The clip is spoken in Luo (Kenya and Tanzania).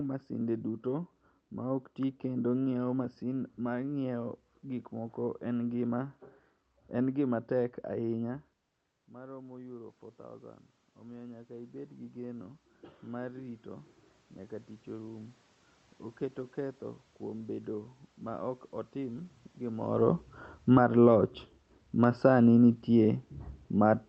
masinde duto ma ok ti kendo ng’iewo masin mar ng’iewo gikmoko en gima tek ahinya ma romo euro 4000, omiyo nyaka ibed gi geno mar rito nyaka tich orum” - Oketo ketho kuom bedo ma ok otim gimoro mar loch ma sani nitie mar